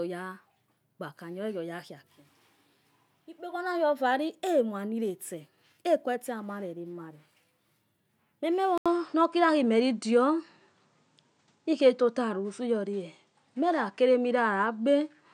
gba akanya. ore gio oya khiaki. ekpeholor na. yofalo emuanika tse. akwe tse yama lelemale. memowo. nokila melidion. ikhe toto elo uso. iyoli. iyaya kehemigagbe